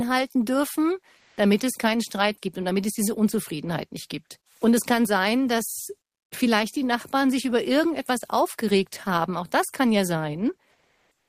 einhalten dürfen, damit es keinen Streit gibt und damit es diese Unzufriedenheit nicht gibt? Und es kann sein, dass vielleicht die Nachbarn sich über irgendetwas aufgeregt haben. Auch das kann ja sein